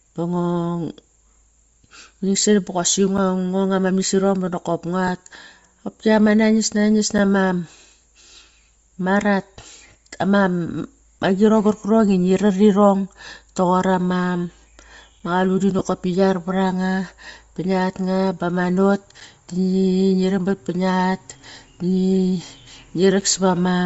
Ba ngo ingsadam bosi ngong ama misirong ba nokop. Qopki ama nangis, nangis na ma rat. Ama agirong qarkarong ingi rarirong toqor ama qalun inokop ngi yar var anga ba ngiat nga, bama not da ngi rangbat ba ngiat. Ngi rak sava ma